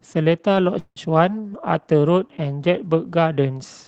Seletar Lodge One Arthur Road and Jedburgh Gardens